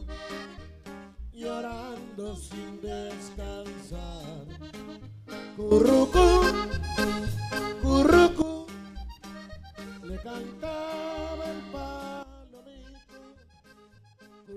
llorando sin descansar. Currucú, currucú, le cantaba el palomito.